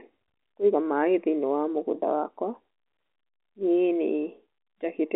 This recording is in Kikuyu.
kũiga maĩ thĩinĩ wa mũgũnda wakwa, niĩ nĩ njakĩte